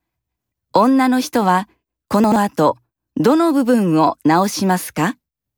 女の人はこの後どの部分を直しますか